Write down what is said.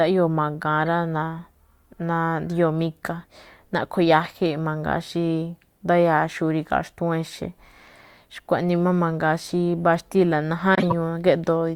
ndaꞌyoo̱ ma̱ga̱a̱n rá, ndaꞌyoo̱ mika. Naꞌkho̱ ya̱je̱e̱ mangaa xí, ndayáa̱ xu̱u̱ꞌ ríga̱a̱ xtuun exe̱. Xkuaꞌnii máꞌ mangaa xí mbáa xtíla̱ najáñuu geꞌdoo